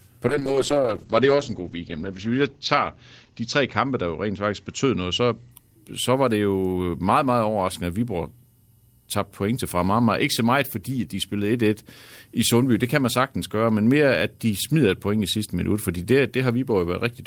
på den måde, så var det også en god weekend. Men hvis vi så tager de tre kampe, der jo rent faktisk betød noget, så, så var det jo meget, meget overraskende, at Viborg tabte point til Fremammer. Ikke så meget, fordi de spillede 1-1 i Sundby. Det kan man sagtens gøre, men mere, at de smider et point i sidste minut, fordi det, det har Viborg jo været rigtig